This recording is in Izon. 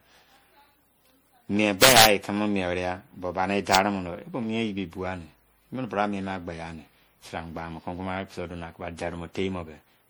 mien gbe ghaye kimi ne be mien gbe gha ye kmi mo mien weriyao bo bani darimo do i be mien yebe ebingha ni enini be bra mien mo agbegh ne bisi amo gbomo kimise ba deri mo tei mo